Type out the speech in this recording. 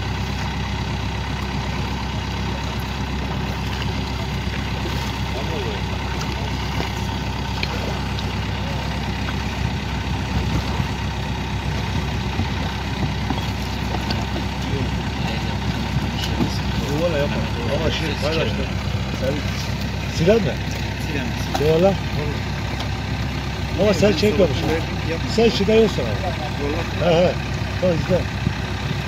Sile mi? Sile mi? Yola. Ama sen çekmemişsin. Şey sen şurada yoksun abi. Yola. He he. Bak işte.